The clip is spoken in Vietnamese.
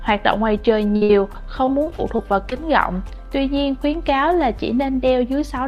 hoạt động ngoài trời nhiều, không muốn phụ thuộc vào kính gọng. Tuy nhiên khuyến cáo là chỉ nên đeo dưới 6